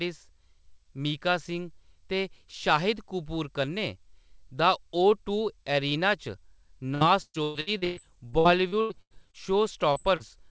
मीका सिंह ते शाहिद कपूर कन्नै the O two arena च नाज़ चौधरी दे बालीवुड शोस्टापर्स